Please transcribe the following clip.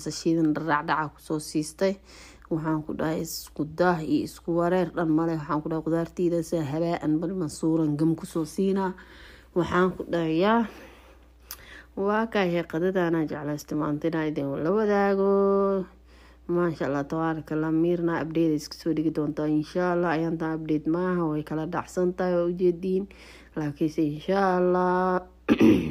basashiidan dharaacdhaca kusoo siistay waxaan ku dhahay isku daah iyo isku wareer dhan male waxaan ku dhahay qudaartiidasaa habaa-an bal mansuuran gam kusoo siinaa waxaan ku dhahayaa waa kaahee qadadaana jeclaystimaantina idin la wadaago maasha allah tabaaraka allah miirna abdheyda iska soo dhigi doontaa insha allah ayaantan abdheyt maaha way kala dhacsan tahay waa ujeediin laakiinse insha allah